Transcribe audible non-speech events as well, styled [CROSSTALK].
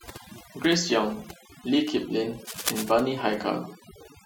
[NOISE] Grace Young Lee Kip Lin and Bani Haykal [NOISE]